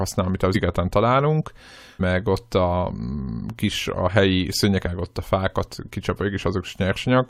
amit ezen szigeten találunk, meg ott a mm, kis a helyi szönyeket meg ott a fákat kicsapoljuk, és azok is nyersanyag.